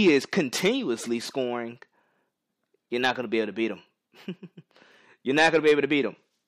is continuously scoring, you're not going to be able to beat him. you're not going to be able to beat him.